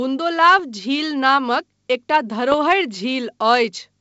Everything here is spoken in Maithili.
गुन्दोलाव झील नामक एकटा धरोहरि झील अछि।